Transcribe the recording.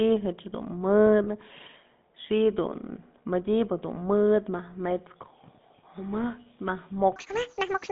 xi'i jedun mëdë xi'i dun madyëbë dun mëd majk met'skë, majk moxk jumëjtë, majk moxk